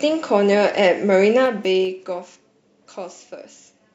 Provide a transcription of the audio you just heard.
meeting Connor at Marina Bay Golf Course first